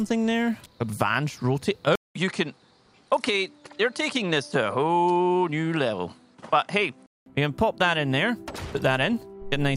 something there? Advanced rotate. Oh, you can... Okay, they're taking this to a whole new level. But hey, we can pop that in there. Put that in. Get a nice